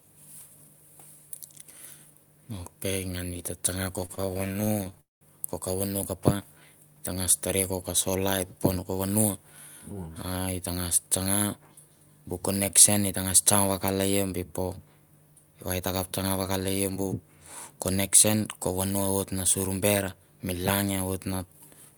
Ok ngan i ta tsanga ko ka vono, ko ka vono kapa i tangas tere ko ka salor i pon ko vono a i ta ngas tsanga bu connection i tangas tsang vakalaia before, va i takap tsanga vakalaia bu connection, ko vono o oit na suruber mi lang a oit na